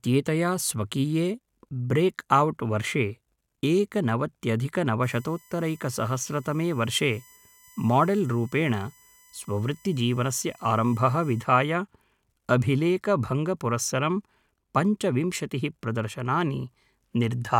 इत्येतया स्वकीये ब्रेक्औट् वर्षे एकनवत्यधिकनवशतोत्तरैकसहस्रतमे वर्षे माडेल् रूपेण स्ववृत्तिजीवनस्य आरम्भः विधाय अभिलेखभङ्गपुरस्सरं पञ्चविंशतिः प्रदर्शनानि